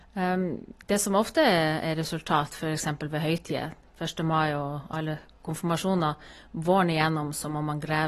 Det som ofte er resultat, for eksempel ved høytider, første mai og alle konfirmasjoner våren igjennom, så må man grave